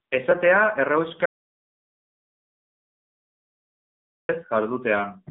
Esatea errauskailua jardutean.